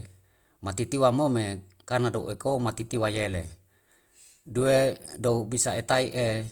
matitiwa mome kana dou eko matitiwa yele. Due dou bisa etai'e